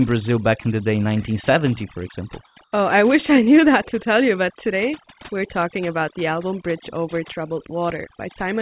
Brazil back in the day 1970 for example. Oh, I wish I knew that to tell you, but today we're talking about the album Bridge Over Troubled Water by Simon